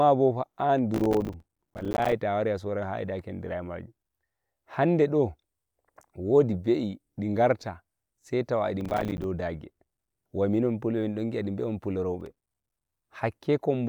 bo fu an durowo dum wallahi ta wari a sorai ha kendira e majun hande do wodi be'i di garta sei tawa e di bali dou duge wai minon fulbe min don gi'a di be'on fuloroibe hakke ko